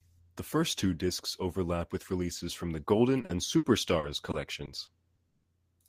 The first two discs overlap with releases from the Golden and Super Stars collections.